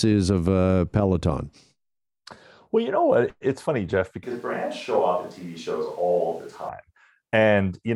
is of Peloton. Well, you know what? It's funny, Jeff, because brands show up in TV shows all the time. And, you